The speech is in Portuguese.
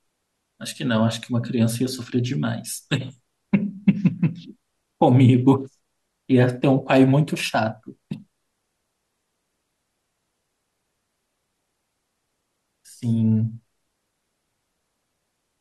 acho que não. Acho que uma criança ia sofrer demais comigo. Ia ter um pai muito chato. Sim.